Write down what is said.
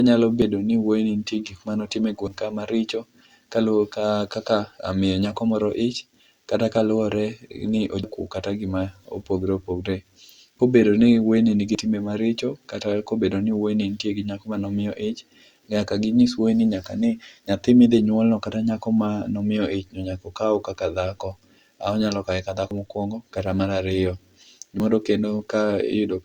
kanyalo bedo ni wuoyini nitie gik mane otimo e gweng' ka maricho, kaka miyi ng'ato moro ich, kata kaluore ni ojakuwo kata gima opogore opogore. Kobedo ni wuoyini nigi timbe maricho, kata kobedo ni wuoyi nitie gi nyako manomiyo ich, nyaka ginyis wuoyini ni nyaka ni nyathi midhinyuolno kata nyako mano miyo ich nyaka okaw kaka dhako, onyalo kawe ka dhako mokwongo, kata mar aricho. Moro kendo, ka iyudo